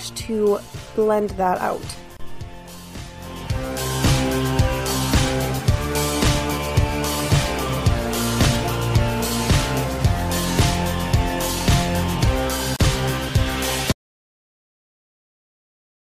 to blend that out.